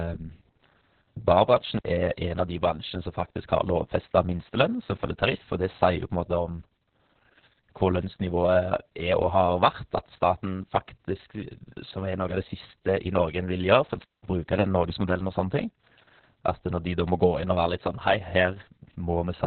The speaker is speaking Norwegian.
Ehm, Barbransjen er en av de bransjene som faktisk har lovfesta minstelønn som følger tariff, og det sier jo på en måte om hvor lønnsnivået er og har vært. At staten faktisk, som er noe av det siste i Norge en vil gjøre, for en bruke den norgesmodellen og sånne ting, at når de da må gå inn og være litt sånn Hei, her må vi si